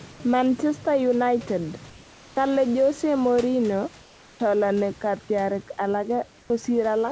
Manchester United: Kale Jose Mourinho chalani katyarik alage kosir alak